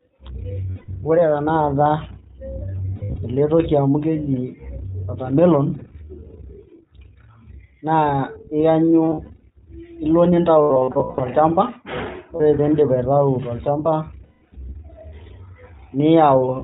ore tenakata ele toki amu keji watermelon naa iyanyu, ilo nintau tolchamba ore piindip aitau tolchamba niyau,